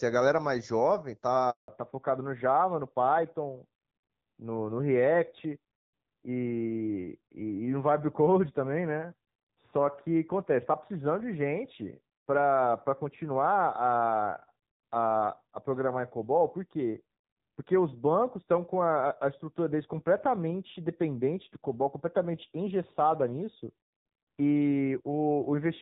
A galera mais jovem tá, tá focada no Java, no Python, no, no React e, e, e no Vibe Code também, né? Só que acontece, tá precisando de gente para para continuar a, a, a programar em COBOL, porque porque os bancos estão com a, a estrutura deles completamente dependente de COBOL, completamente engessada nisso, e o, o investimento